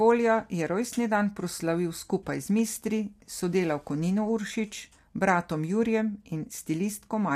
Ferfolja je rojstni dan proslavil skupaj z mistri, sodelavko Nino Uršič, bratom Jurijem in stilistko